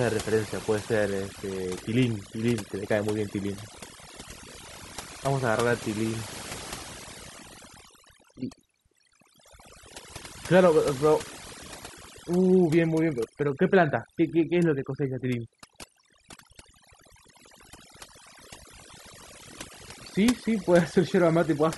de referencia. Puede ser este, Tilín, Tilín, que me cae muy bien Tilín. Vamos a agarrar a Tilín. Y, claro, pero, Uh, bien, muy bien, pero, pero ¿qué planta? ¿Qué, qué, qué es lo que cosecha, Tilín? Sí, sí, puede hacer yerba mate, puede hacer